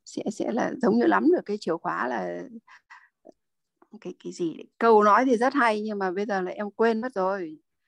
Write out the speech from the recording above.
sẽ sẽ là giống như lắm được cái chìa khóa là cái cái gì đấy. câu nói thì rất hay nhưng mà bây giờ là em quên mất rồi